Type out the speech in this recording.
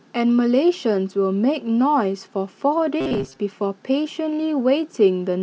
and Malaysians to will make noise for four days before patiently waiting the